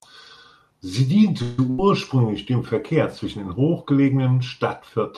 Sie diente ursprünglich dem Verkehr zwischen den hoch gelegenen Stadtvierteln.